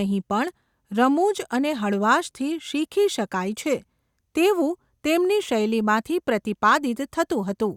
નહીં પણ, રમૂજ અને હળવાશથી શીખી શકાય છે, તેવું તેમની શૈલીમાંથી પ્રતિપાદિત થતું હતું.